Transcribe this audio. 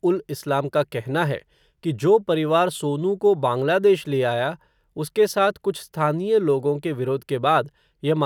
रफ़ीक़-उल-इस्लाम का कहना है, कि जो परिवार सोनू को बांग्लादेश ले आया, उसके साथ कुछ स्थानीय लोगों के विरोध के बाद, यह